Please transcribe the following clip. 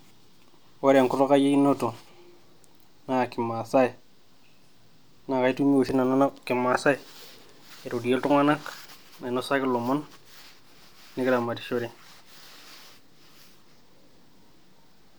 Ore enkutuk ai e inoto naa kimaasai. Naa kai tumia oshi nanu kimaasai airorie iltung`anak nainosaki lomon nikiramatishore.